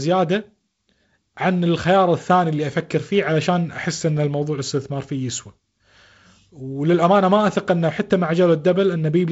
زياده عن الخيار الثاني اللي افكر فيه علشان احس ان الموضوع الاستثمار فيه يسوى وللامانه ما اثق انه حتى مع جوله الدبل انه بيجيب